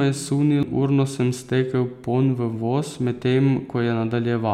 me je sunila urno sem stekel ponj v voz, medtem ko je nadaljevala.